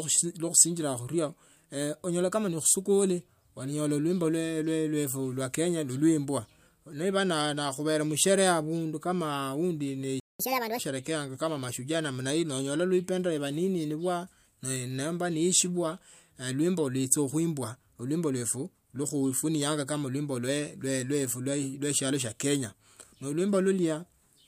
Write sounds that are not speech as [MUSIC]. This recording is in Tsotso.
khusinjila khumio [HESITATION] onyola kama na khusikuli olanyola lwimbo lwefu lwa kenya luluimbwa niba khubere msherehe abundu kama aundi ni sherehe ya abandu basherehekeanga mashujaa namna hii noenyola ebendera neba neinwa nomba neishibwa ne luimbo luicha khuimbwa ulumbo lwefu khuifunanga kama wimborne lwetu lwa shialo shyo kenya no uluimbo lulya